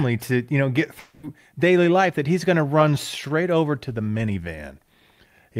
yeah. to, you know, get through daily life that he's going to run straight over to the minivan you